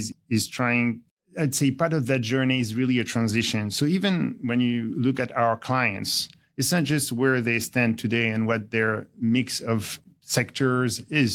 is is trying I'd say part of that journey is really a transition. So even when you look at our clients, it's not just where they stand today and what their mix of sectors is,